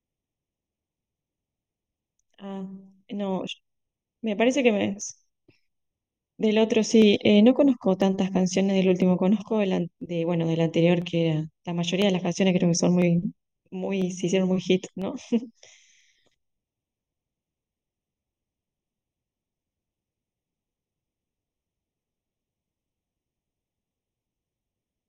Ah, no, me parece que me... Del otro sí, eh, no conozco tantas canciones del último, conozco el an- de, bueno, del anterior, que era, la mayoría de las canciones creo que son muy, muy, se hicieron muy hit, ¿no?